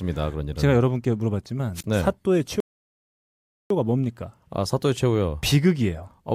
않습니다. 그런 일은. 제가 여러분께 물어봤지만 네. 사또의 최후가 뭡니까? 아, 사또의 최후요. 비극이에요. 아,